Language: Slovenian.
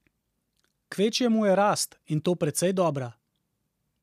Kvečjemu je rast, in to precej dobra.